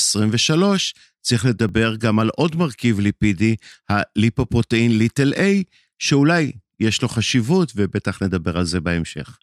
צריך לדבר גם על עוד מרכיב ליפידי, הליפופרוטאין ליטל A, שאולי יש לו חשיבות, ובטח נדבר על זה בהמשך.